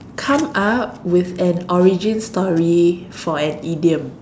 come up with an origin story for an idiom